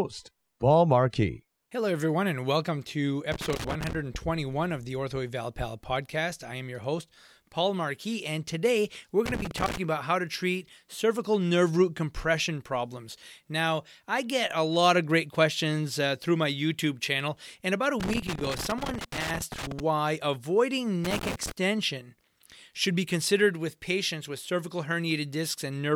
host, Paul Marquis. Hello, everyone, and welcome to episode 121 of the Ortho Eval Pal podcast. I am your host, Paul Marquis, and today we're going to be talking about how to treat cervical nerve root compression problems. Now, I get a lot of great questions uh, through my YouTube channel, and about a week ago, someone asked why avoiding neck extension should be considered with patients with cervical herniated discs and nerve